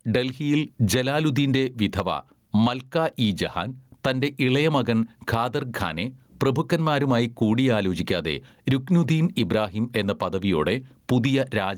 ഡൽഹിയിൽ ജലാലുദ്ദീന്റെ വിധവ മൽകാ ഇ ജഹാൻ തന്റെ ഇളയ മകൻ ഖാദർ ഖാനെ പ്രഭുക്കന്മാരുമായി കൂടിയാലോചിക്കാതെ രുക്നുദ്ദീൻ ഇബ്രാഹിം എന്ന പദവിയോടെ പുതിയ